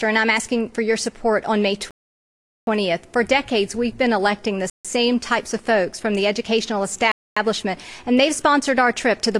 and I'm asking for your support on May 20th. For decades, we've been electing the same types of folks from the educational establishment, and they've sponsored our trip to the